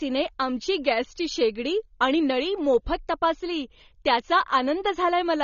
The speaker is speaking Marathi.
आमची गॅसची शेगडी आणि नळी मोफत तपासली, त्याचा आनंद झालाय मला.